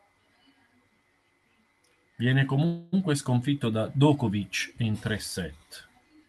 Viene comunque sconfitto da Đoković in tre set.